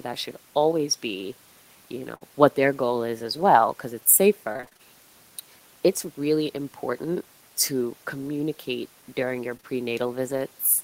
that should always be, you know, what their goal is as well, because it's safer. It's really important to communicate during your prenatal visits